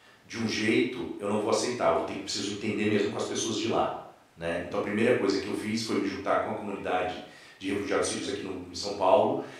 de um jeito, eu não vou aceitar, eu vou ter que preciso entender mesmo com as pessoas de lá. Né? Então a primeira coisa que eu fiz foi me juntar com a comunidade de refugiados sírios aqui no, em São Paulo.